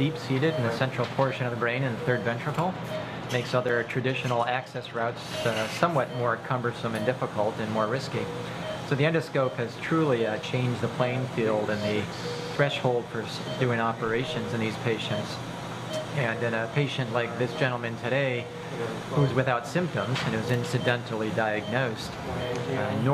deep-seated in the central portion of the brain in the third ventricle, makes other traditional access routes uh, somewhat more cumbersome and difficult and more risky. So the endoscope has truly uh, changed the playing field and the threshold for doing operations in these patients. And in a patient like this gentleman today, who's without symptoms and was incidentally diagnosed, uh,